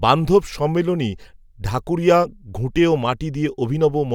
বান্ধব সম্মিলনী ঢাকূরিয়া, ঘুঁটে ও মাটি দিয়ে অভিনব